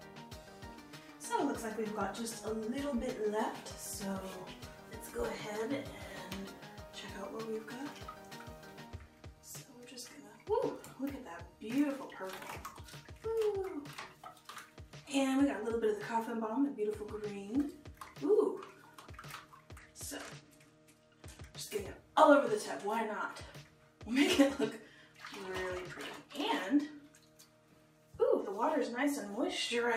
So it looks like we've got just a little bit left, so let's go ahead and out what we've got. So we're just gonna, woo, look at that beautiful purple. Woo. And we got a little bit of the coffin bomb, a beautiful green. Ooh. So, just getting it all over the tub, why not? We'll make it look really pretty. And, ooh, the water is nice and moisturizing.